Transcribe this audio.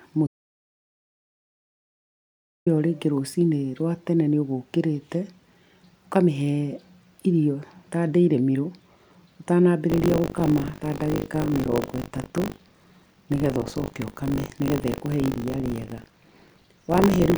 mũtu ĩyo rĩngĩ rũcinĩ rwa tene nĩũgũkĩrĩte, ũkamĩhe irio ta dairymeal ũtanambĩrĩria gũkama, ta ndagĩka mĩrongo ĩtatũ, negetha ũcoke ũkame nĩgetha ĩkũhe iria rĩega. Wamĩhe rĩũ